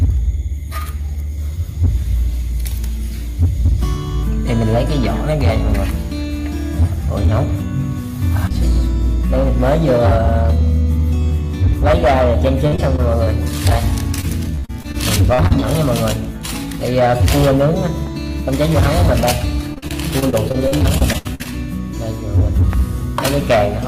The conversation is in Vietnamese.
thì mình lấy cái vỏ nó ra nha mọi người rồi nóng. đây mình mới vừa lấy ra và trang trí xong nha mọi người đây mình có hấp dẫn nha mọi người đây uh, cua nướng trong trái dưa hấu của mình đây cua luộc trong trái dưa hấu của mình đây cái lưới càng